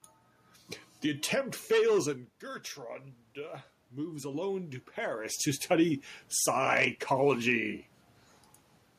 The attempt fails and Gertrud moves alone to Paris to study psychology.